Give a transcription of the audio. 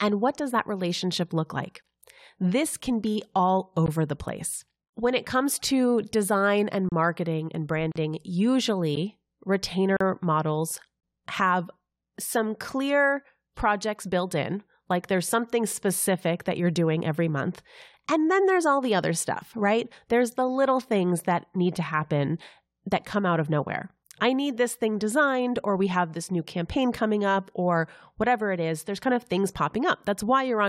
And what does that relationship look like? This can be all over the place when it comes to design and marketing and branding, usually retainer models have some clear projects built in, like there's something specific that you're doing every month. And then there's all the other stuff, right? There's the little things that need to happen that come out of nowhere. I need this thing designed, or we have this new campaign coming up, or whatever it is. There's kind of things popping up. That's why you're on